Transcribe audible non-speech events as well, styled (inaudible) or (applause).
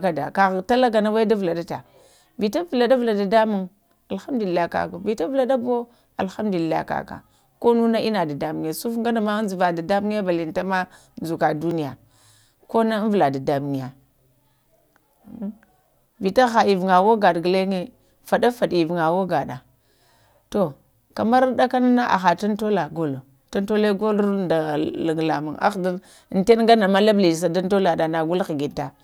kada kaha talaga ma wə da vavalata, vita vuladavula dadamŋm to hamdulillahi kaka vita valada bwo alhamdulillahi kaka konuwo na ma dadamuŋm sunfa gana ma əvula dadamŋm balantanama dzuka duniya konu na əvala dadamuŋmya, vita haha əvuga oga da ghulayə fada-faɗi əvuryga oga ɗa to kamar dakəna haha tun-tula golo, tan-tola korulo kaga lamuŋ (unintelligible) intana ganama labulə sa tan-tolaɗa nogolo ghigita.